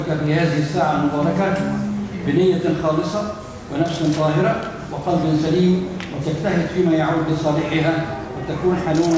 في هذه الساعة المباركة بنية خالصة ونفس طاهرة وقلب سليم وتجتهد فيما يعود لصالحها وتكون حنونا